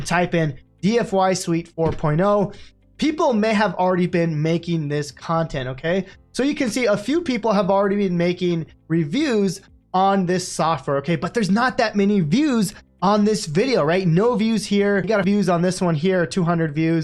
type in DFY Suite 4.0, people may have already been making this content, okay? So you can see a few people have already been making reviews on this software, okay? But there's not that many views on this video, right? No views here. You got views on this one here, 200 views.